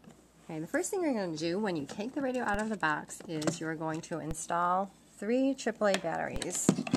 Okay, the first thing you're going to do when you take the radio out of the box is you're going to install three AAA batteries